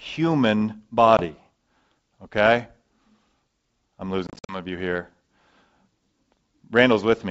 human body. Okay? I'm losing some of you here. Randall's with